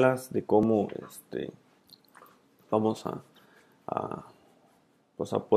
de cómo este, vamos a, pues a